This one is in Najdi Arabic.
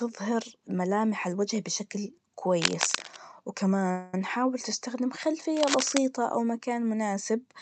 تظهر ملامح الوجه بشكل كويس, وكمان حاول تستخدم خلفية بسيطة أو مكان مناسب,